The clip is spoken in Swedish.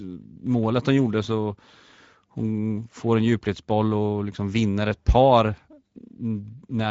målet hon gjorde så hon får en djupledsboll och liksom vinner ett par